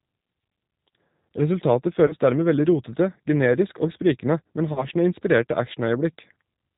Resultatet føles dermed veldig rotete, generisk og sprikende, men har sine inspirerte actionøyeblikk.